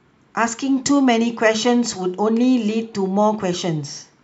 asking too many questions would only lead to more questions